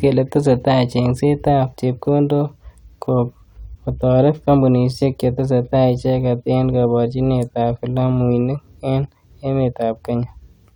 kele tesetai chengset ab chepkondok kok kotoret kampunishek chetesetai icheket eng kaborjinet ab vilamuinik eng emet ab kenya.